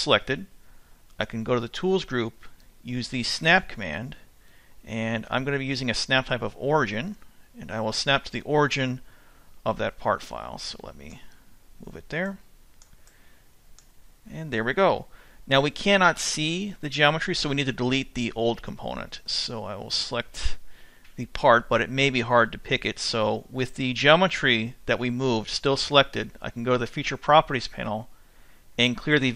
selected, I can go to the tools group, use the snap command, and I'm going to be using a snap type of origin, and I will snap to the origin of that part file. So let me Move it there. And there we go. Now we cannot see the geometry, so we need to delete the old component. So I will select the part, but it may be hard to pick it. So with the geometry that we moved still selected, I can go to the Feature Properties panel and clear the